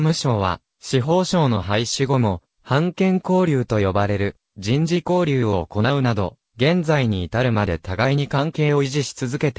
務省は、司法省の廃止後も、判権交流と呼ばれる人事交流を行うなど、現在に至るまで互いに関係を維持し続けて